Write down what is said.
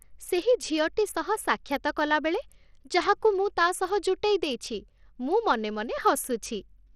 ସେହି ଝିଅଟି ସହ ସାକ୍ଷାତ କଲାବେଳେ, ଯାହାକୁ ମୁଁ ତା' ସହ ଜୁଟେଇଦେଇଛି, ମୁଁ ମନେ ମନେ ହସୁଛି।